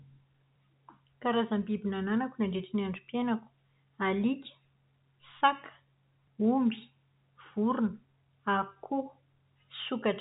Karazam-biby nananako nandritran'ny androm-piainako. Alika, saka, omby, vorona, akoho, sokatra.